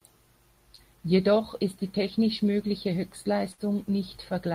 Jedoch ist die technisch mögliche Höchstleistung nicht